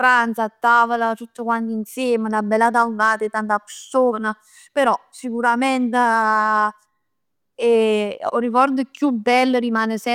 pranzo a tavola, tutt quant insieme, 'na bella tavulat 'e tanta persone. Però sicurament 'o ricordo chiù bello rimane